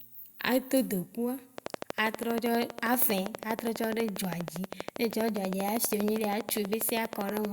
a to dekua, a trɔ tsɔ-a sɛ, a trɔ tsɔ ɖe dzoa dzi. Ne etsɔ l dzoa dzia ya fiɔ nyuiɖe ya tsu ebese ya kɔɖe me,